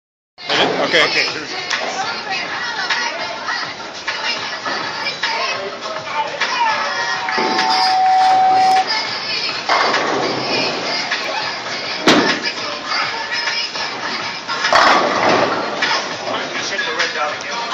Okay. Okay.